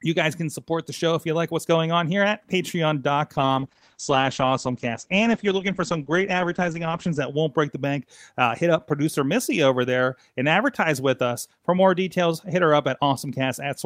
You guys can support the show if you like what's going on here at patreon.com slash awesomecast. And if you're looking for some great advertising options that won't break the bank, uh, hit up producer Missy over there and advertise with us. For more details, hit her up at awesomecast at